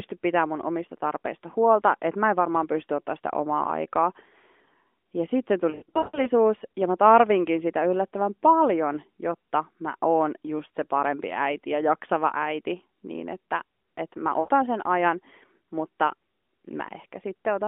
pysty pitämään mun omista tarpeista huolta, että mä en varmaan pysty ottaa sitä omaa aikaa. Ja sitten tuli todellisuus, ja mä tarvinkin sitä yllättävän paljon, jotta mä oon just se parempi äiti ja jaksava äiti, niin että, että mä otan sen ajan, mutta mä ehkä sitten otan